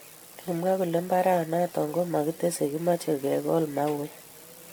kimwa kole mbaret noton ko makitese kimache ke gol mauek